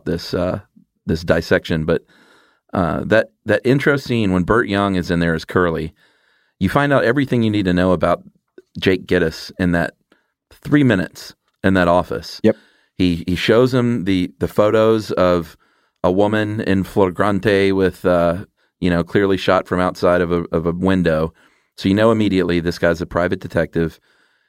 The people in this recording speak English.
this uh, this dissection, but uh, that that intro scene when Burt Young is in there as Curly, you find out everything you need to know about Jake Gittes in that three minutes in that office. Yep. He he shows him the the photos of a woman in flagrante with uh, you know clearly shot from outside of a of a window, so you know immediately this guy's a private detective.